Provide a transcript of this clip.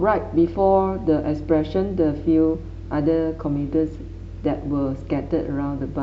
right before the expression the few other commuters that were scattered around the bus